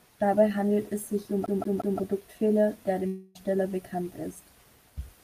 Dabei handelt es sich um Produktfehler, der dem Hersteller bekannt ist.